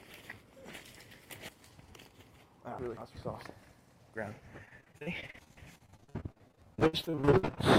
Wow, it's really soft ground. See? There's the roots